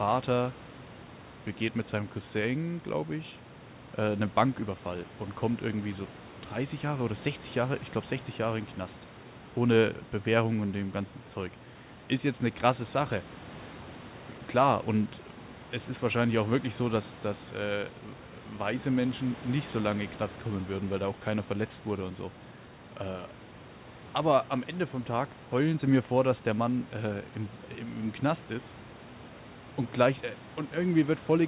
Vater begeht mit seinem Cousin, glaube ich, äh, einen Banküberfall und kommt irgendwie so 30 Jahre oder 60 Jahre, ich glaube 60 Jahre in den Knast. Ohne Bewährung und dem ganzen Zeug. Ist jetzt eine krasse Sache. Klar, und es ist wahrscheinlich auch wirklich so, dass, dass äh, weiße Menschen nicht so lange in Knast kommen würden, weil da auch keiner verletzt wurde und so. Äh, aber am Ende vom Tag heulen sie mir vor, dass der Mann äh, im, im, im, Knast ist und gleich äh, und irgendwie wird voll